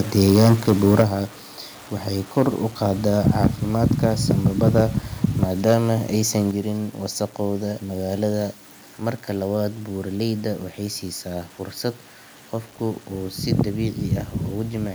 deegaanka buuraha waxay kor u qaadaa caafimaadka sambabbada maadaama aysan jirin wasakhowga magaalada marka labaad buraleyda waxay siisaa fursad qofku uu si dabiici ah ugu